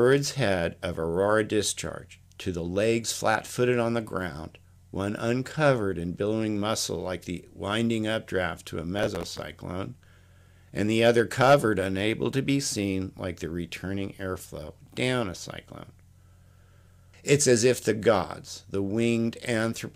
bird's head of aurora discharge to the legs flat footed on the ground, one uncovered and billowing muscle like the winding updraft to a mesocyclone, and the other covered, unable to be seen, like the returning airflow down a cyclone. It's as if the gods, the winged,